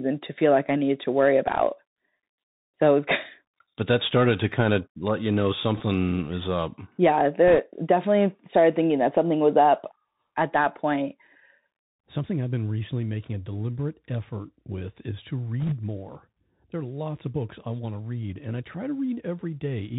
reason to feel like I needed to worry about. So it was. but that started to kind of let you know something is up. Yeah, there definitely started thinking that something was up at that point. Something I've been recently making a deliberate effort with is to read more. There are lots of books I want to read, and I try to read every day, even